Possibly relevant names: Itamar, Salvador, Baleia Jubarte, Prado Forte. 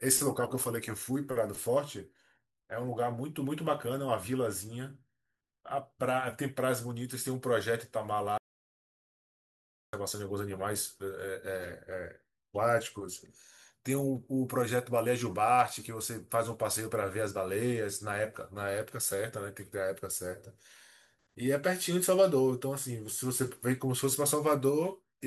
esse local que eu falei que eu fui, Prado Forte, é um lugar muito, muito bacana, é uma vilazinha. A pra... Tem praias bonitas, tem um projeto Itamar lá, conservação de alguns animais é, é, é, aquáticos. Tem o, o projeto Baleia Jubarte, que você faz um passeio para ver as baleias na época, na época certa, né? Tem que ter a época certa. E é pertinho de Salvador, então assim, se você vem como se fosse para Salvador e